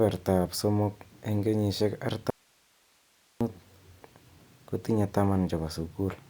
kebeberta ab somok eng kenyishek artam mut kotinye taman chebo sukul.